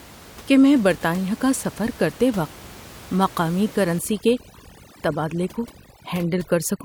کہ میں برطانیہ کا سفر کرتے وقت مقامی کرنسی کے تبادلہ کو ہینڈل کر سکوں